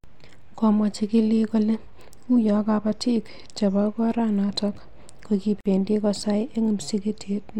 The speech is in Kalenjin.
Komwa chikilik kole, uyo kabatik chebo koranotok ko kibeendi kosae eng msikitiit